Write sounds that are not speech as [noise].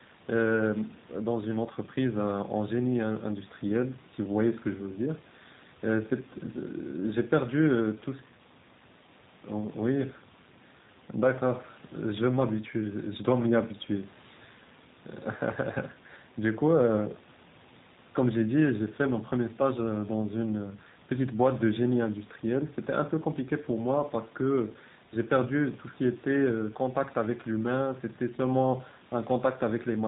euh, dans une entreprise euh, en génie in- industriel, si vous voyez ce que je veux dire. Euh, c'est- c'est- j'ai perdu euh, tout ce... Oh, oui, d'accord, Euh, je m'habitue, je je dois m'y habituer. [laughs] Du coup, euh, Comme j'ai dit, j'ai fait mon premier stage euh, dans une euh, petite boîte de génie industriel. C'était un peu compliqué pour moi parce que j'ai perdu tout ce qui était euh, contact avec l'humain. C'était seulement un contact avec les